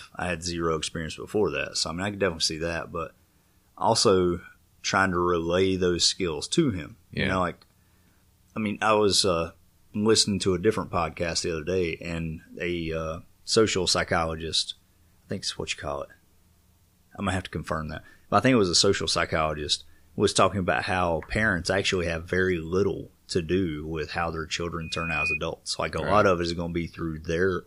I had zero experience before that, so I mean I could definitely see that, but also trying to relay those skills to him. Yeah. You know, like I mean, I was uh, listening to a different podcast the other day, and a uh, social psychologist, I think it's what you call it. I'm gonna have to confirm that. But I think it was a social psychologist was talking about how parents actually have very little to do with how their children turn out as adults. Like a right. lot of it is going to be through their